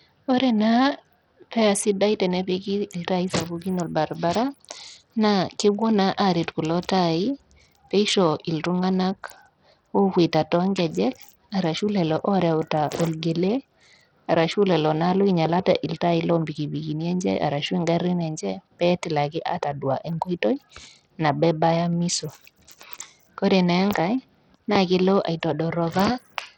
Ore naa paa sidai tenepiki iltaai sapukin olbaribara, naa kepuo naa aret kulo taai peisho iltung'anak oopuoita too inkejek arashu lelo ooreuta olgele, arashu lelo naa oinyalate iltaai loo impikipikini enye, arashu ingarin enye, pee etilaki atodua enkoitoi, nabo ebaya miso. Ore naa enkai naa kelo aitodoropaa